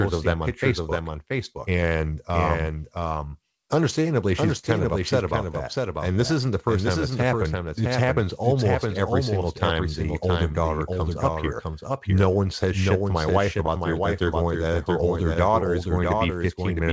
posting pictures of them on Facebook. And um, understandably, she's kind of upset about that. And this isn't the first time that's happened. It happens almost every single time the older daughter comes up here. No one says shit to my wife about their that they're going that her older daughter is going to be 15 minutes